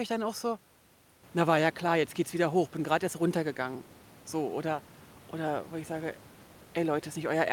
ich dann auch so, na war ja klar, jetzt geht's wieder hoch, bin gerade erst runtergegangen. So, oder, oder wo ich sage, ey Leute, ist nicht euer